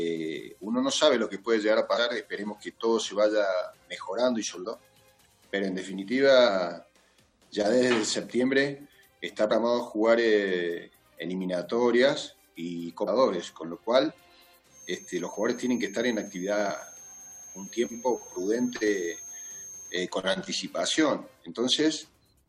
eh, eh, uno no sabe lo que puede llegar a pasar. Esperemos que todo se vaya mejorando y solucionando. Pero en definitiva, ya desde septiembre está programado jugar eh, eliminatorias y Copa Libertadores, con lo cual este, los jugadores tienen que estar en actividad un tiempo prudente eh, con anticipación. Entonces,